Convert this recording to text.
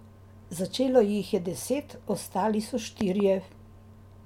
Začelo jih je deset, ostali so štirje.